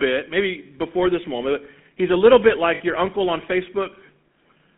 bit, maybe before this moment, but he's a little bit like your uncle on Facebook